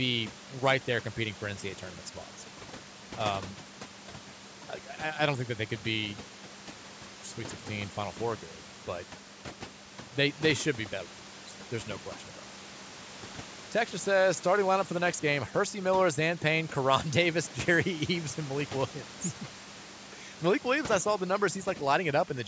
be right there competing for NCAA tournament spots. Um, I, I don't think that they could be like Sweet 16, Final Four good, but they they should be better than this. There's no question about it. Texas says starting lineup for the next game: Hercy Miller, Zan Payne, Koron Davis, Jerry Eves, and Malik Williams. Malik Williams, I saw the numbers. He's like lighting it up in the